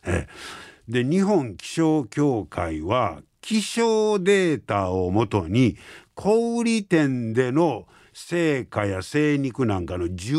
えー、で日本気象協会は気象データをもとに小売店での成果や生肉なんかの需